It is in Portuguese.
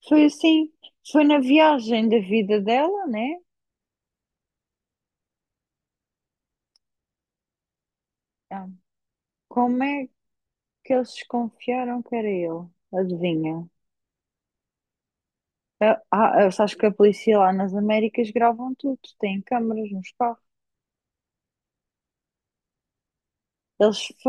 foi assim, foi na viagem da vida dela, né? Ah, Como é que eles desconfiaram que era ele? Adivinha? Ah, ah, sabes que a polícia lá nas Américas gravam tudo, têm câmaras nos carros. Eles